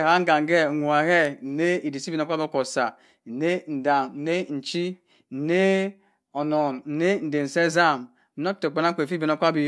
anham keh nne edik soh obino kpabi oko osa nne nchi nne nten seh esam nne otokk kpenang kpen fih obino kpa hoh